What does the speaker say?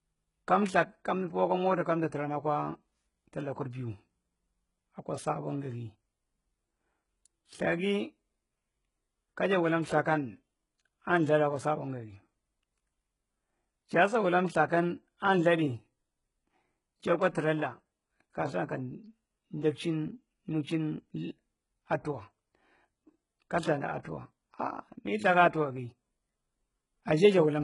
motokumta tarana akwa ta lalur biyu. Akwa sabongari lthagi kawula lthakan, anlthada a kwa sabongari. Jasawwa lthakan amthadi jakwa tarulla, ka ltha ka nagcin nagcin katuwa, ka lthana tuwa bai; lthaga tuwegi.